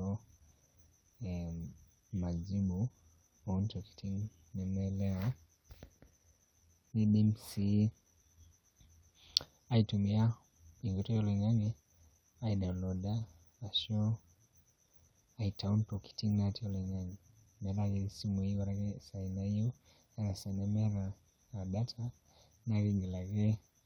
eeh majibu oontokitin nemeelewa, neidim sii aitumia enkoitoi oloing'ang'e aidownlooda ashu aitayu ntokitin natii oloing'ang'e metaa ketii simui, ore ake saai naayieu anaa saai nemeeta data naa kigil ake